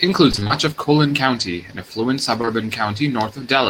includes much of Collin County, an affluent suburban county north of